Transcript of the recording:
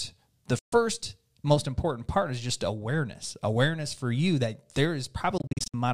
the first most important part is just awareness awareness for you that there is probably some